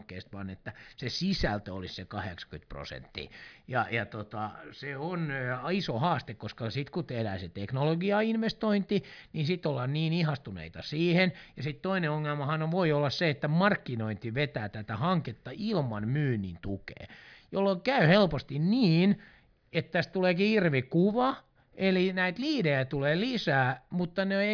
hankkeesta, vaan että se sisältö olisi se 80 prosenttia. Ja, ja tota, se on iso haaste, koska sitten kun tehdään se teknologiainvestointi, niin sitten ollaan niin ihastuneita siihen. Ja sitten toinen ongelmahan on, voi olla se, että markkinointi vetää tätä hanketta ilman myynnin tukea, jolloin käy helposti niin, että tästä tuleekin irvikuva, Eli näitä liidejä tulee lisää, mutta ne ei